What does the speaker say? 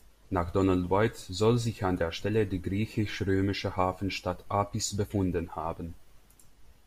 Nach Donald White soll sich an der Stelle die griechisch-römische Hafenstadt Apis befunden haben.